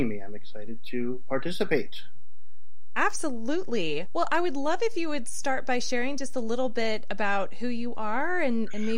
me. I'm excited to participate. Absolutely. Well, I would love if you would start by sharing just a little bit about who you are and, and maybe